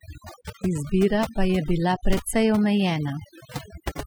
Izbira pa je bila precej omejena.